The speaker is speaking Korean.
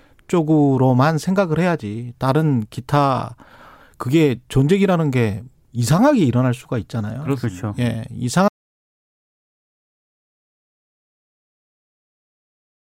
쪽으로만 생각을 해야지 다른 기타 그게 존재기라는게 이상하게 일어날 수가 있잖아요. 그렇죠. 예, 이상하게